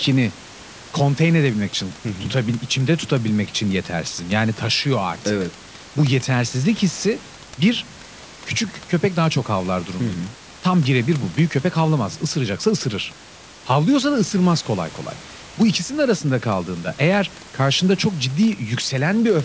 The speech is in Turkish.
konteyn edebilmek için tutabil içimde tutabilmek için yetersizim. Yani taşıyor artık. Evet. Bu yetersizlik hissi bir küçük köpek daha çok havlar durumu. Tam birebir bu. Büyük köpek havlamaz. Isıracaksa ısırır. Havlıyorsa da ısırmaz kolay kolay. Bu ikisinin arasında kaldığında eğer karşında çok ciddi yükselen bir